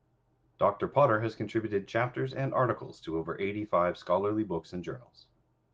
Doctor Potter has contributed chapters and articles to over eighty-five scholarly books and journals.